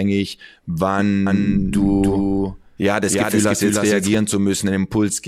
abhängig, wann du ja das Gefühl hast, jetzt reagieren zu müssen, einen Impuls